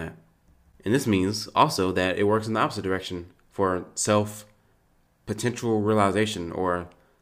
that. And this means also that it works in the opposite direction for self potential realization or